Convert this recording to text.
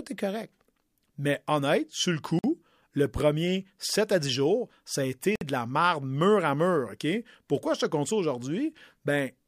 tout est correct. Mais honnête, sur le coup, le premier 7 à 10 jours, ça a été de la marde mur à mur, OK? Pourquoi je te compte ça aujourd'hui? Ben,